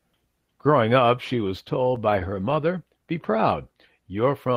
Growing up she was told by her mother, Be proud, you're from